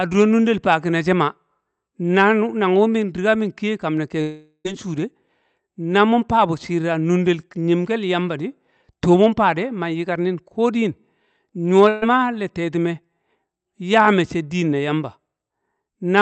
dure nundel faa kina she ma, na- nan wu min Riga min kiye a kam ne kedu nshude, na mun faa bu shiir a nundel yimkel Yamba di, tu mun faa ade man yikar nin ko diin. Nyo lima le tetume nya mecce diin na Yamba na